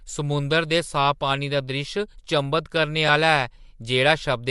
समुंदरै दे साफ पानी दा द्रिश्श चंभत करने आह्‌ला ऐ जेह्‌ड़ा शब्दें